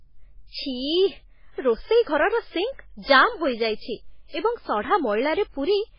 ଛିଃ, ରୋଷେଇ ଘରର ସିଙ୍କ୍ ଜାମ୍ ହୋଇଯାଇଛି ଏବଂ ସଢ଼ା ମଇଳାରେ ପୂରି